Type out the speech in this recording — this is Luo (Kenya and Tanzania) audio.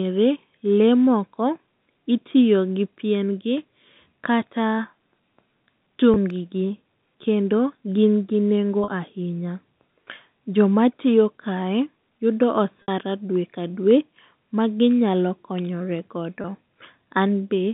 ongere lee moko itiyo gi pien gi kata tung gi kendo gin gi nengo ainya. Jok ma tiyo kae yudo osara dwe ka dwe ma gi nyalo konyore go. An be